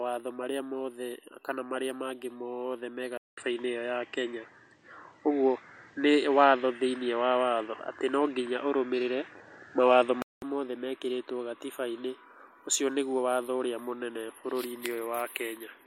mawatho marĩa mothe kana marĩa mangĩ mothe me gatiba-inĩ ĩyo ya Kenya, ũgwo nĩ watho thĩiniĩ wa watho, atĩ nonginya ũrũmĩrĩre mawatho marĩa mothe mekĩrĩtwo gatiba-inĩ. Ũcio nĩgwo watho ũrĩa mũnene bũrũri-inĩ ũyũ wa Kenya.